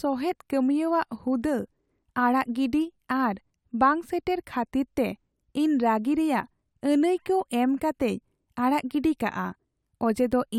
ᱥᱚᱦᱮᱫ ᱠᱟᱹᱢᱤᱭᱟᱹᱣᱟᱜ ᱦᱩᱫᱟᱹ ᱟᱲᱟᱜ ᱜᱤᱰᱤ ᱟᱨ ᱵᱟᱝ ᱥᱮᱴᱮᱨ ᱠᱷᱟᱹᱛᱤᱨᱛᱮ ᱤᱧ ᱨᱟᱹᱜᱤ ᱨᱮᱭᱟᱜ ᱟᱹᱱᱟᱹᱭᱠᱟᱣ ᱮᱢ ᱠᱟᱛᱮᱭ ᱟᱲᱟᱜ ᱜᱤᱰᱤ ᱠᱟᱜᱼᱟ ᱚᱡᱮᱫᱚ